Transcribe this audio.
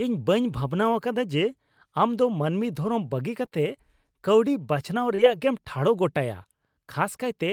ᱤᱧ ᱵᱟᱹᱧ ᱵᱷᱟᱵᱱᱟᱣᱟᱠᱟᱫᱟ ᱡᱮ ᱟᱢ ᱫᱚ ᱢᱟᱹᱱᱢᱤ ᱫᱷᱚᱨᱚᱢ ᱵᱟᱹᱜᱤ ᱠᱟᱛᱮᱫ ᱠᱟᱹᱣᱰᱤ ᱵᱟᱪᱷᱱᱟᱣ ᱨᱮᱭᱟᱜᱮᱢ ᱴᱷᱟᱲᱚ ᱜᱚᱴᱟᱭᱟ, ᱠᱷᱟᱥ ᱠᱟᱭᱛᱮ